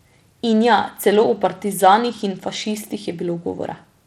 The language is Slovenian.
In, ja, celo o partizanih in fašistih je bilo govora.